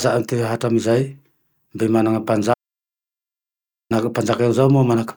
ty rehe hatramezay, mbe mana mpanjaka manahaky mpanjaka zao, nanahaky